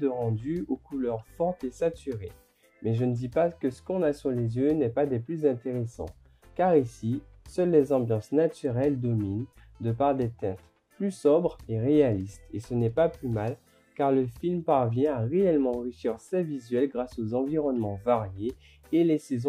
de rendu aux couleurs fortes et saturées. Mais je ne dis pas que ce qu'on a sur les yeux n'est pas des plus intéressants, car ici, seules les ambiances naturelles dominent de par des teintes plus sobre et réaliste. Et ce n'est pas plus mal, car le film parvient à réellement enrichir ses visuels grâce aux environnements variés et les saisons